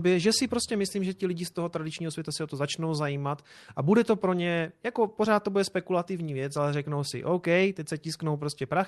že si prostě myslím, že ti lidi z toho tradičního světa se o to začnou zajímat a bude to pro ně, jako pořád to bude spekulativní věc, ale řeknou si, OK, teď se tisknou prostě